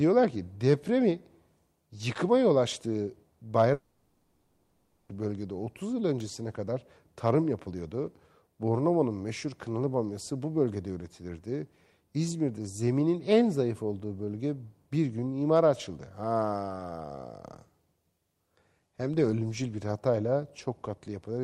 Diyorlar ki depremi yıkıma yol açtığı Bayraklı'yı bölgede 30 yıl öncesine kadar tarım yapılıyordu. Bornova'nın meşhur kınalı bamyası bu bölgede üretilirdi. İzmir'de zeminin en zayıf olduğu bölge bir gün imar açıldı. Ha. Hem de ölümcül bir hatayla çok katlı yapılara